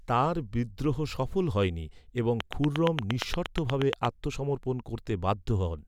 তার বিদ্রোহ সফল হয়নি এবং খুররম নিঃশর্তভাবে আত্মসমর্পণ করতে বাধ্য হন।